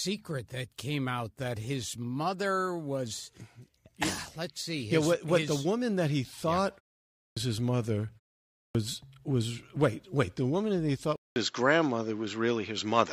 secret that came out that his mother was let's see his, yeah what, what his, the woman that he thought yeah. was his mother was was wait wait the woman that he thought was his grandmother was really his mother.